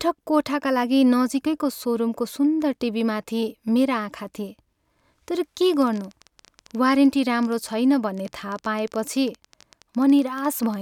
कोठाका लागि नजिकैको सोरुमको सुन्दर टिभीमाथि मेरा आँखा थिेए तर के गर्नु वारेन्टी राम्रो छैन भन्ने थाहा पाएपछि म निराश भएँ।